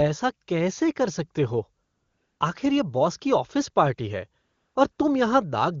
ऐसा कैसे कर सकते हो? आखिर ये बॉस की ऑफ़िस पार्टी है, और तुम यहाँ दाग